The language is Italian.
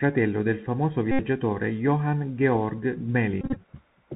fratello del famoso viaggiatore Johann Georg Gmelin.